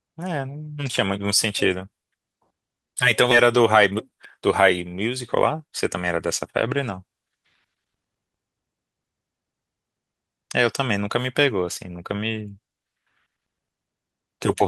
É, não, não tinha muito muito sentido. Ah, então era do High, Mu- do High Musical lá? Você também era dessa febre, não? É, eu também, nunca me pegou, assim, nunca me. Porque o povo